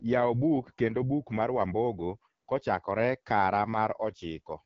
yaw buk kendo buk mar wambogo kochakore kara mar ochiko